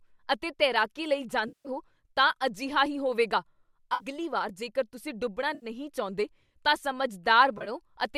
ਅਤੇ ਤੈਰਾਕੀ ਲਈ ਜਾਂਦੇ ਹੋ ਤਾਂ ਅਜਿਹਾ ਹੀ ਹੋਵੇਗਾ ਅਗਲੀ ਵਾਰ ਜੇਕਰ ਤੁਸੀਂ ਡੁੱਬਣਾ ਨਹੀਂ ਚਾਹੁੰਦੇ ਤਾਂ ਸਮਝਦਾਰ ਬਣੋ ਅਤੇ